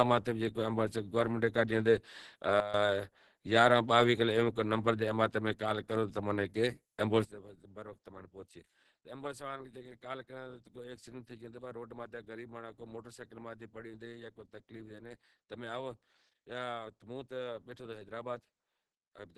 ماں اگر تماں یارانہں باویہہ نمبر تے کلا کرو تو تماں ناں بروقت ایمبولینس پوہچی زائے ایمبولینس ناں کال کرو تو سندھ نے تباہ روڈ ماتھے کو موٹر سینکل ماتھے پڑے زائے تو کا تکلیف تھائے تو فون کرو تو کہیں ہوں حیدرآباد